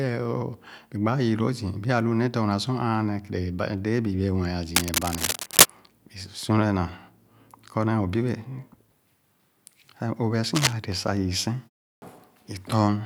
ee òò, bi gbaa yii lõõ zii, pya lua nee dɔɔna sor ããn nèè kere ba, dẽẽ bi béé mue zii aa é bania. Bi sune na o´kone nu Sah o´ o´bea si aa dẽẽ sah yii sẽn, bi tɔɔn,